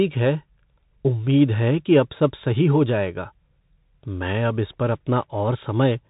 है, उम्मीद है कि अब सब सही हो जाएगा। मैं अब इस पर अपना और समय